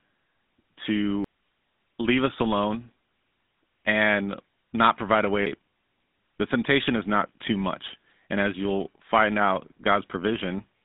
to leave us alone and not provide a way of escape. The temptation is not too much. And as you'll find out, God's provision